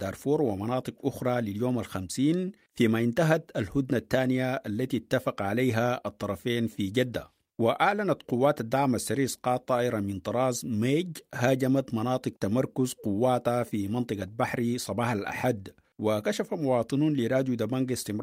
ودارفور ومناطق أخرى لليوم الخمسين فيما انتهت الهدنة الثانية التي اتفق عليها الطرفين في جدة وأعلنت قوات الدعم السريع إسقاط طائرة من طراز ميج هاجمت مناطق تمركز قواتها في منطقة بحري صباح الأحد وكشف مواطنون لراديو دمنق استمرار